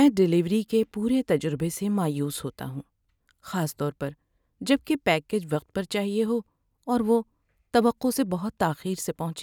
میں ڈیلیوری کے پورے تجربے سے مایوس ہوتا ہوں، خاص طور پر جب کہ پیکیج وقت پر چاہیے ہو اور وہ وہ توقع سے بہت تاخیر سے پہنچے۔